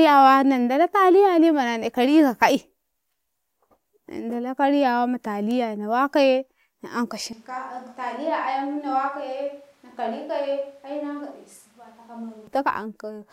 Karyawa nan ndala taliya ne mana na karyi ka ka'i nan ndala karyawa ma taliya na wakaye ka anka shinka anka taliya ayam na wakaye na karyikaye aina gaɗesi bata ka maru ta ka anka